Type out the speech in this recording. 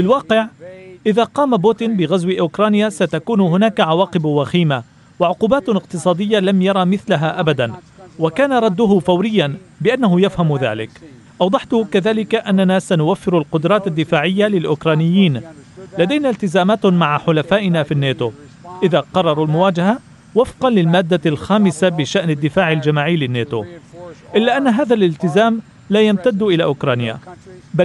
الواقع إذا قام بوتين بغزو أوكرانيا ستكون هناك عواقب وخيمة وعقوبات اقتصادية لم يرى مثلها أبدا وكان رده فوريا بأنه يفهم ذلك أوضحت كذلك أننا سنوفر القدرات الدفاعية للأوكرانيين لدينا التزامات مع حلفائنا في الناتو إذا قرروا المواجهة وفقا للمادة الخامسة بشأن الدفاع الجماعي للناتو إلا أن هذا الالتزام لا يمتد إلى أوكرانيا بل